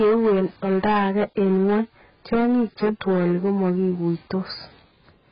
yee huu en oldo ake en kwony , tyong'iik chetwalii komakikuitoos